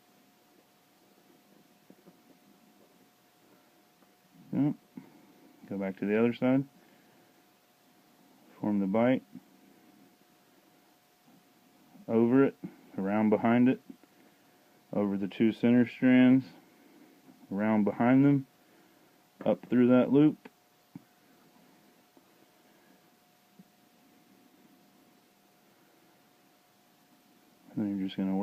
go back to the other side form the bite over it around behind it over the two center strands around behind them, up through that loop. And then you're just going to